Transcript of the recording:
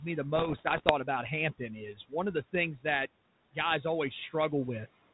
me the most I thought about Hampton is one of the things that guys always struggle with